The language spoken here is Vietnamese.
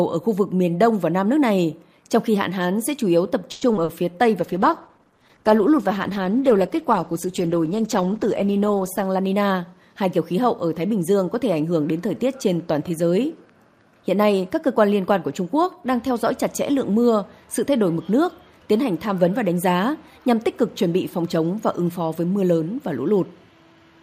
ở khu vực miền Đông và Nam nước này, trong khi hạn hán sẽ chủ yếu tập trung ở phía Tây và phía Bắc. Cả lũ lụt và hạn hán đều là kết quả của sự chuyển đổi nhanh chóng từ El Nino sang La Nina. Hai kiểu khí hậu ở Thái Bình Dương có thể ảnh hưởng đến thời tiết trên toàn thế giới. Hiện nay, các cơ quan liên quan của Trung Quốc đang theo dõi chặt chẽ lượng mưa, sự thay đổi mực nước, tiến hành tham vấn và đánh giá nhằm tích cực chuẩn bị phòng chống và ứng phó với mưa lớn và lũ lụt.